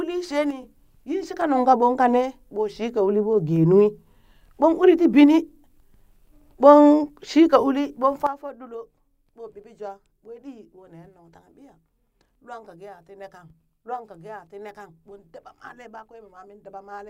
ulii shee nii yin shika nunk ka ɓon ka nee ɓoo shi ka uli ɓo gee nunghi, ɓon uri tii binii ɓon shika uli ɓon faa foɗɗulo, ɓoo ɓiɓi jwaa ɓwe ɗii ɓoo nee nuŋ tanghe ɓiya, lwan ka gee aa tii nee kang, lwan ka gee a tii nee kang, ɓon daba male ɓakwe mima mindaba malee,